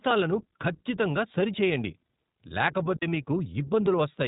గీతాలను ఖచ్చితంగా సరిచేయండి, లేకపోతే మీకు ఇబ్బందులు వస్తాయి!